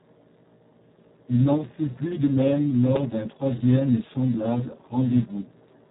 »Il n'en fut plus de même lors d'un troisième et semblable rendez-vous.